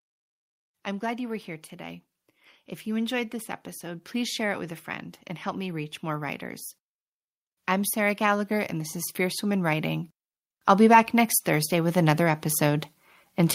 I'm glad you were here today. If you enjoyed this episode, please share it with a friend and help me reach more writers. I'm Sarah Gallagher, and this is Fierce Women Writing. I'll be back next Thursday with another episode. Until